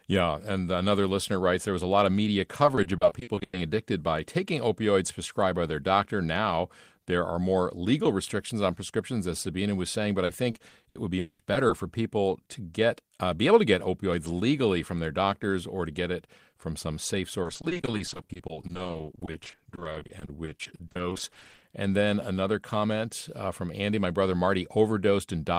Yeah, and another listener writes there was a lot of media coverage about people getting addicted by taking opioids prescribed by their doctor. Now there are more legal restrictions on prescriptions, as Sabina was saying, but I think it would be much better for people to get uh, be able to get opioids legally from their doctors or to get it from some safe source legally so people know which drug and which dose. And then another comment uh, from Andy my brother Marty overdosed and